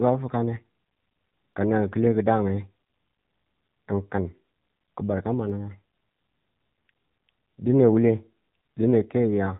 fukabu fukane ka nan ki̱le ki̱dang ng ng kin badu ka ma nagang dine wure dine ken ya